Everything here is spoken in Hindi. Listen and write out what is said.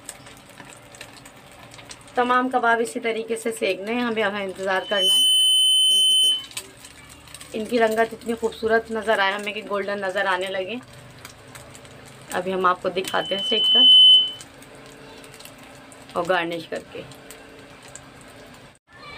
तमाम कबाब इसी तरीके से सेकने हैं हमें हमें इंतज़ार करना है इनकी तो- इनकी रंगत इतनी खूबसूरत नज़र आए हमें कि गोल्डन नज़र आने लगे अभी हम आपको दिखाते हैं सेक कर और गार्निश करके